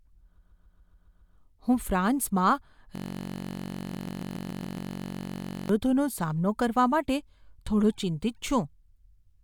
હું ફ્રાન્સમાં અવરોધોનો સામનો કરવા માટે થોડો ચિંતિત છું.